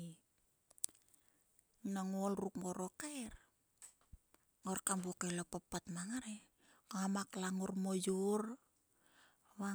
Nang o ol ruk mkor o kaer. ngrua or kam vu kael o papat mang ngare ko ngama klang ngor mo yor va